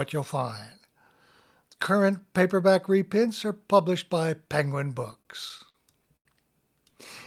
you'll find. Current paperback reprints are published by Penguin Books.